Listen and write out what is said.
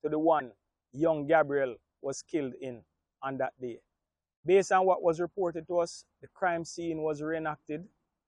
to the one young Gabriel was killed in on that day. Based on what was reported to us, the crime scene was reenacted.